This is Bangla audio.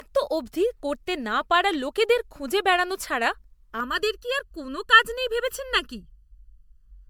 অবধি করতে না পারা লোকেদের খুঁজে বেড়ানো ছাড়া আমাদের কি আর কোনও কাজ নেই ভেবেছেন নাকি?